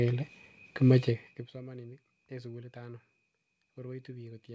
kele komoche kipsomaninik en sukulit anum ko kor koitu biik kotiengei